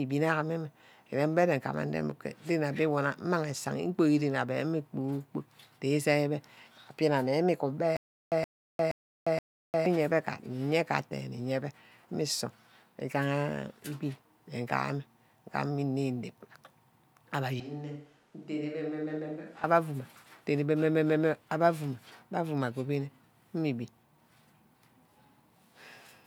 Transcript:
îrem mne mene mmang ídem uket den abe îshigug. mboí ren abe abe pkor-kpork d wune beh ni yebe agat musu eigaha nna nigam mme înâp ínap abe yenne. nitad beme-mme abbah fu mma. nitad-beme-meme abah fu mma agobine mme ibin